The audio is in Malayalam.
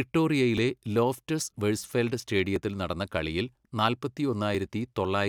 പ്രിട്ടോറിയയിലെ ലോഫ്റ്റസ് വെഴ്സ്ഫെൽഡ് സ്റ്റേഡിയത്തിൽ നടന്ന കളിയിൽ നാൽപ്പത്തൊന്നായിരത്തി തൊള്ളായിരത്തി